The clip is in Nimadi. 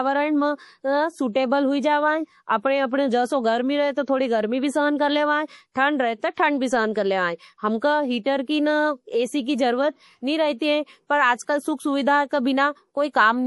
आज कल बिना सुख सुविधा के कोई काम